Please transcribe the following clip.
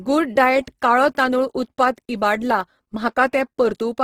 good diet काळो तांदूळ उत्पाद इबाडला, म्हाका तें परतुवपाक